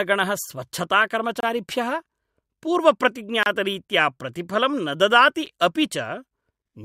स्वच्छताकर्मचारिभ्यः पूर्वप्रतिज्ञातरीत्या प्रतिफलं न ददाति अपि च